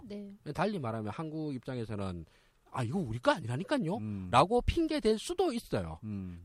네. 달리 말하면 한국 입장에서는 아 이거 우리 거 아니라니까요. 음. 라고 핑계 댈 수도 있어요. 음.